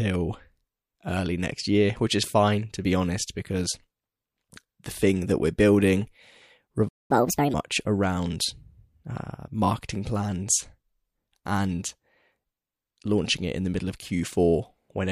until early next year, which is fine, to be honest, because the thing that we're building revolves very much around uh, marketing plans and launching it in the middle of Q4 when